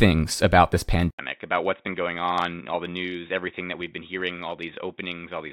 things about this pandemic, about what's been going on, all the news, everything that we've been hearing, all these openings, all these